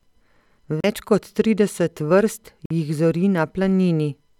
Več kot trideset vrst jih zori na Planini.